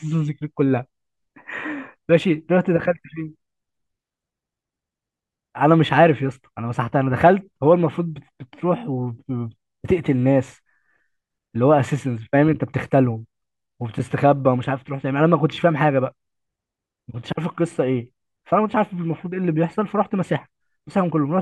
سيزون ذكرك كلها ماشي دلوقتي دخلت فين انا مش عارف يا اسطى انا مسحتها انا دخلت هو المفروض بت- بتروح وبتقتل ناس اللي هو اساسنز فاهم انت بتختلهم وبتستخبى ومش عارف تروح تعمل انا ما كنتش فاهم حاجه بقى ما كنتش عارف القصه ايه فانا ما كنتش عارف المفروض ايه اللي بيحصل فرحت مساحه مساحهم كلهم رحت